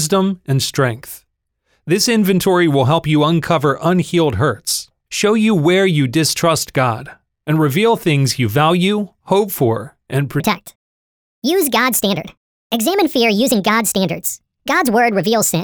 wisdom, and strength. This inventory will help you uncover unhealed hurts, show you where you distrust God, and reveal things you value, hope for, and protect. Use God's standard. Examine fear using God's standards. God's word reveals sin